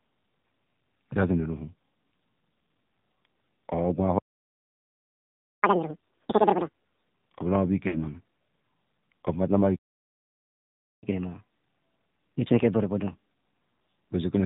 ma mbu ogue hawa zi nu uruhu nge ke chinike bere budu obula nu obu ike obula si nu bu ike rema nye chinike bore budu ne eziku pe